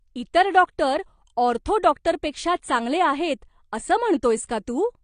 इतर doctor ortho डॉक्टरपेक्षा चांगले आहेत असं म्हणतोयस का तू?